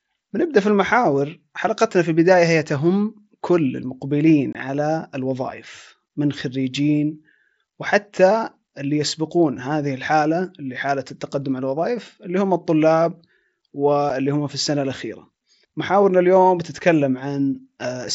بنبدا في المحاور، حلقتنا في البدايه هي تهم كل المقبلين على الوظائف من خريجين وحتى اللي يسبقون هذه الحاله اللي حاله التقدم على الوظائف اللي هم الطلاب واللي هم في السنه الاخيره. محاورنا اليوم بتتكلم عن آه،